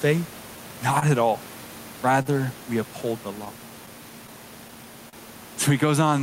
faith? Not at all. Rather, we uphold the law. So he goes on